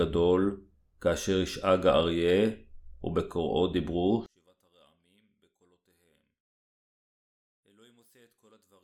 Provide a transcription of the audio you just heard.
גדול, כאשר ישאג האריה, ובקוראו דיברו שבעת הרעמים בקולותיהם. אלוהים עושה את כל הדברים